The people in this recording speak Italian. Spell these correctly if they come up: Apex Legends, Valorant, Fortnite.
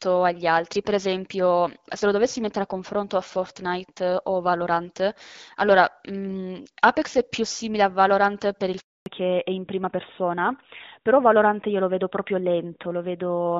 agli altri, per esempio, se lo dovessi mettere a confronto a Fortnite o Valorant, allora, mh, Apex è più simile a Valorant per il che è in prima persona, però Valorant io lo vedo proprio lento, lo vedo